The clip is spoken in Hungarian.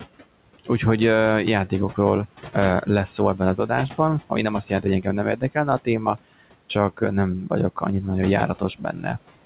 Úgyhogy játékokról lesz szó ebben az adásban, ami nem azt jelenti, hogy engem nem érdekelne a téma, csak nem vagyok annyira nagyon járatos benne.